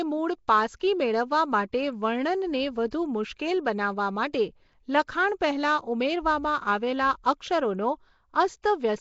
મૂળ પાસકી મેળવવા માટે વર્ણનને વધુ મુશ્કેલ બનાવવા માટે લખાણ પહેલાં ઉમેરવામાં આવેલા અક્ષરોનો અસ્તવ્યસ્ત